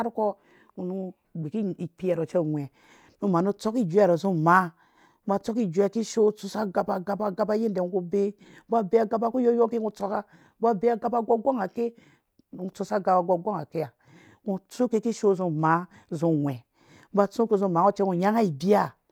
kɔ ngɔ gbishi ikpiha rhɔ cɛ gwhe nu manu tsoki ijeu ha zi maa ba tsɔki ijuɛ kishoo tsua a gaba gaba yanda ngo ku beengɔ ba bee agaba ku yɔyɔ ki ngɔ tsɔk ngɔ ba bee agaba gɔgɔngake ngɔ tsusa agaba gɔgɔngave ha ngo tsu kɛ kishoo zi maa zi gwhɛ ba tsuke zi maa ngɔ cɛ ngɔ nyanga abiya